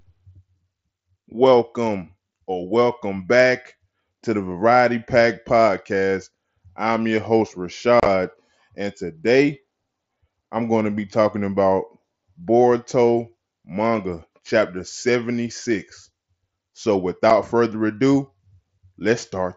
welcome or welcome back to the Variety Pack Podcast. I'm your host, Rashad, and today I'm going to be talking about Boruto Manga, Chapter 76. So, without further ado, let's start